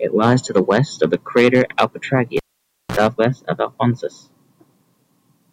It lies to the west of the crater Alpetragius, southwest of Alphonsus.